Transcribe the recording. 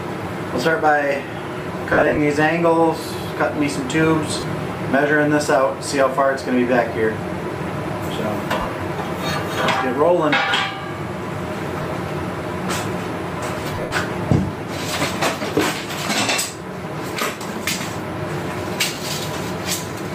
we'll start by cutting these angles, cutting me some tubes, measuring this out, see how far it's going to be back here. So let's get rolling.